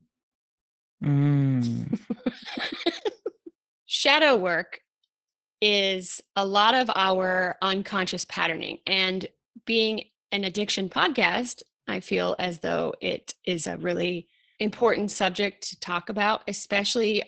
Mm. Shadow work is a lot of our unconscious patterning. And being an addiction podcast, I feel as though it is a really important subject to talk about, especially